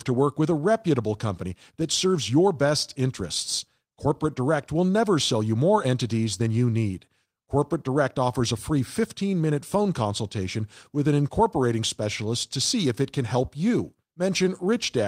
to work with a reputable company that serves your best interests. Corporate Direct will never sell you more entities than you need. Corporate Direct offers a free 15 minute phone consultation with an incorporating specialist to see if it can help you. Mention Rich Dad